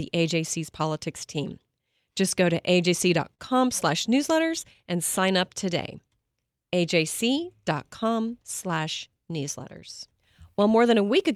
the AJC's politics team. Just go to ajc.com slash newsletters and sign up today. ajc.com slash newsletters. Well, more than a week